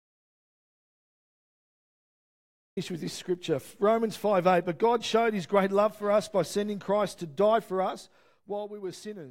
finish with this scripture Romans 5:8. But God showed his great love for us by sending Christ to die for us while we were sinners.